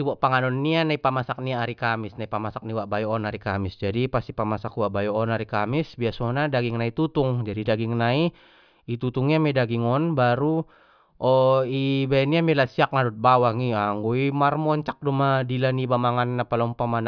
panganon nia na i pamasak nia ari kamis na pamasak uwak bayok on ari kamis jadi pas i pamasak uwak bayok on ari kamis biasona daging na i tutung jadi daging nai i tutung ia mei daging on baru i baen ia mei lasiak na dot bawang i anggo i mar moncak doma dila niba mangan na pala umpamana